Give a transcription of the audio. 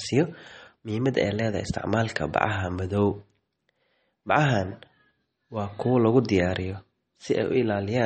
fahansiyo muxiimada ay ledahay isticmalka dibcaha madow, dibcahan wa kuwa lagudiyariyo si ay uilaliyan